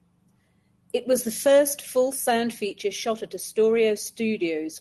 It was the first full-sound feature shot at Astoria Studios,